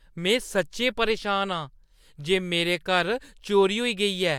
में सच्चैं परेशान आं जे मेरे घर चोरी होई गेई ऐ।